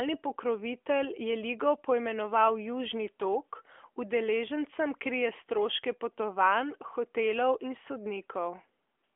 pokrovitelj je ligo poimenoval Južni tok, udeležencem krije stroške potovanj, hotelov in sodnikov.